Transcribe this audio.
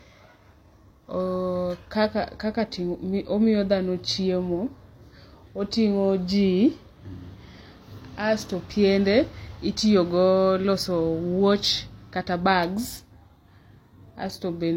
kaka timo, omiyo dhano chiemo, oting'o ji asto piende itiyo go loso wuoch kata bags asto bende.